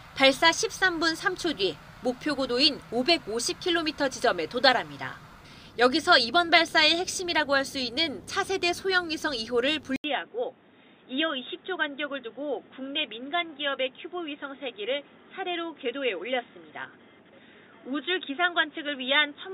발사 13분 3초 뒤 목표 고도인 550km 지점에 도달합니다. 여기서 이번 발사의 핵심이라고 할 수 있는 차세대 소형위성 2호를 분리하고 이어 20초 간격을 두고 국내 민간 기업의 큐보 위성 3기를 차례로 궤도에 올렸습니다. 우주 기상 관측을 위한